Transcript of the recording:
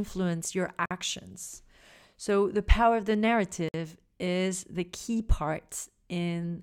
influence your actions. So, the power of the narrative is the key part in